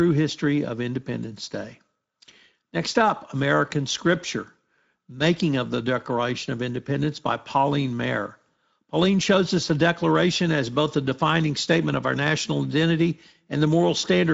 history of Independence Day. Next up, American Scripture Making of the Declaration of Independence by Pauline Maier. Pauline shows us the Declaration as both the defining statement of our national identity and the moral standard